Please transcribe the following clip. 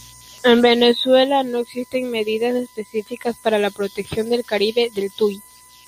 En Venezuela, no existen medidas específicas para la protección del Caribe del Tuy.